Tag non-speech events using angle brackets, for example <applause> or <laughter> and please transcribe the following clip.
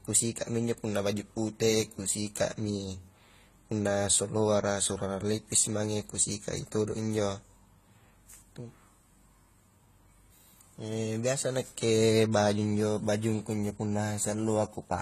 kusikatmi injo punna baju pute, kusikatmi punna soloara solara levis mange ku sikatki todo injo, <hesitation> biasa nakke bajung injo, bajungu injo punna salloa